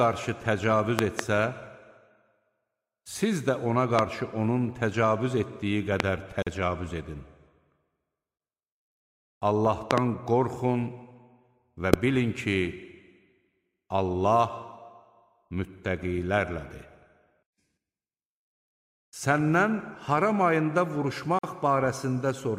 qarşı təcavüz etsə, siz də ona qarşı onun təcavüz etdiyi qədər təcavüz edin. Allahdan qorxun və bilin ki, Allah müttəqilərlədir. Səndən haram ayında vuruşmaq barəsində